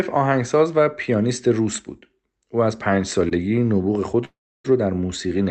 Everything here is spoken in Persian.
آهنگساز و پیانیست روس بود او از پنج سالگی نبوغ خود رو در موسیقی